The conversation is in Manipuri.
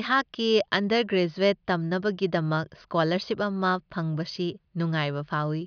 ꯑꯩꯍꯥꯛꯛꯤ ꯑꯟꯗꯔꯒ꯭ꯔꯦꯖ꯭ꯋꯦꯠ ꯇꯝꯅꯕꯒꯤꯗꯃꯛ ꯁ꯭ꯀꯣꯂꯔꯁꯤꯞ ꯑꯃ ꯐꯪꯕꯁꯤ ꯅꯨꯡꯉꯥꯏꯕ ꯐꯥꯎꯋꯤ ꯫